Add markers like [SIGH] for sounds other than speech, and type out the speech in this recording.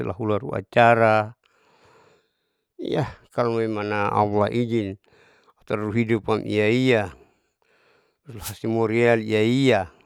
usilahuralu acara [HESITATION] kalomoi mana allah ijin taruhidupam iaia hulahasimotiam hia hia